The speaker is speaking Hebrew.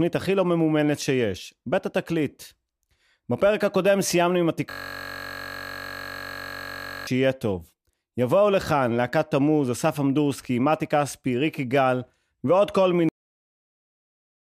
הכי לא ממומנת שיש, בית התקליט. בפרק הקודם סיימנו עם התקווה שיהיה טוב. יבואו לכאן להקת תמוז, אסף עמדורסקי, מתי כספי, ריק יגאל, ועוד כל מיני, לקראת